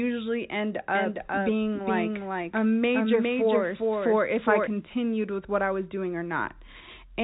usually end up being like a major force for if I continued with what I was doing or not.